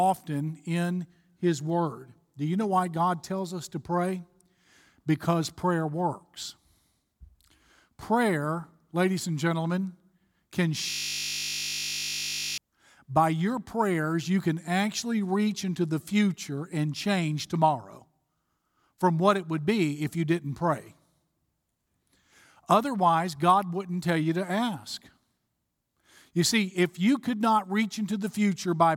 often in His Word. Do you know why God tells us to pray? Because prayer works. Prayer, ladies and gentlemen, can shape By your prayers, you can actually reach into the future and change tomorrow from what it would be if you didn't pray. Otherwise, God wouldn't tell you to ask. You see, if you could not reach into the future by